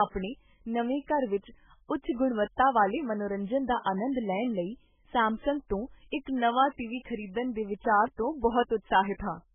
ਆਪਣੇ ਨਵੇਂ ਘਰ ਵਿੱਚ ਉੱਚ ਗੁਣਵੱਤਾ ਵਾਲੇ ਮਨੋਰੰਜਨ ਦਾ ਆਨੰਦ ਲੈਣ ਲਈ ਸੈਮਸੰਗ ਤੋਂ ਇੱਕ ਨਵਾਂ ਟੀਵੀ ਖ਼ਰੀਦਣ ਦੇ ਵਿਚਾਰ ਤੋਂ ਬਹੁਤ ਉਤਸ਼ਾਹਿਤ ਹਾਂ।